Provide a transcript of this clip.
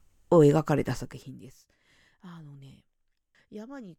を描かれた作品です。あのね、山に